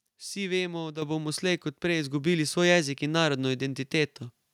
Vsi vemo, da bomo slej ko prej izgubili svoj jezik in narodno identiteto.